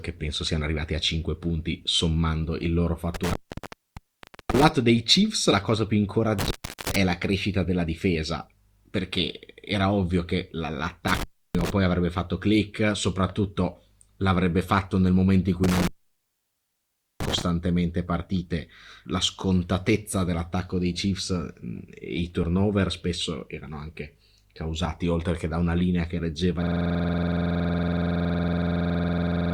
che penso siano arrivati a 5 punti sommando il loro fatturato. lato dei Chiefs la cosa più incoraggiante è la crescita della difesa, perché era ovvio che l'attacco poi avrebbe fatto click, soprattutto l'avrebbe fatto nel momento in cui costantemente partite. La scontatezza dell'attacco dei Chiefs mm, e i turnover spesso erano anche causati oltre che da una linea che reggeva